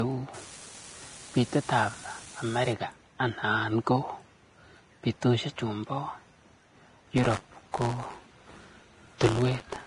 cheu bitet ab Amerika anan ko bitoshek chun bo Europe ko tulwet